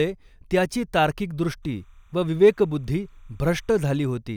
त्याची तार्किक दृष्टी व विवेकबुद्धि भ्रष्ट झाली होती.